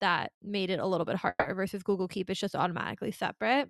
that that made it a little bit harder versus Google Keep. It's just automatically separate.